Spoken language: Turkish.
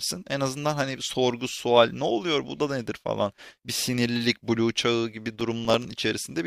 En azından hani bir sorgu, sual, ne oluyor, bu da nedir falan. Bir sinirlilik, blue çağı gibi durumların içerisinde